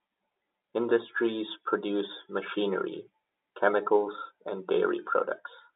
Industries produce machinery, chemicals and dairy products.